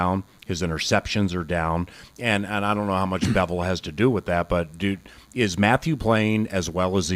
down, his interceptions are down, and and I don't know how much Bevel has to do with that, but dude, is Matthew playing as well as